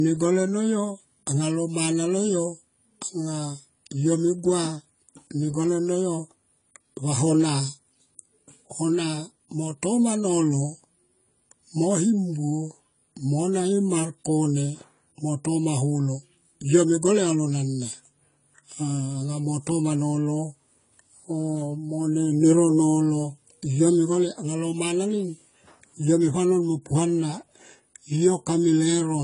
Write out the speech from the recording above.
Negole no yo anga lo mana no yo anga yo anga yo me gua negole noyo va hona mo toma nolo mo him buo mo na e mar kone ma holo yo me gole alo nana anga mo toma nolo oh mo ne ro nolo anga lo mana leng yo me vanon mo pua na yo kame leron